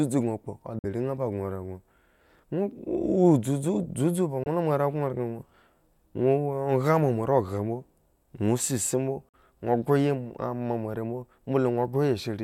dzudzue gŋo kpo a renba asŋo ran boŋ ŋwo o dzudzu dzudzu ba la moare gnoran gŋo ŋwo o kha ma moare okha mbo ŋwo si isi mbo ŋwo khro ayi ama moare mbo mbole ŋwo khro ayi ashe